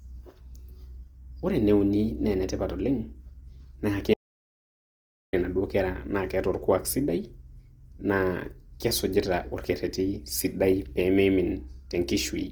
ore eneuni naa enetipat oleng, naa naduo kera naa keeta olkuak sidai, naa kesujita olkereti sidai pee meimin te nkishui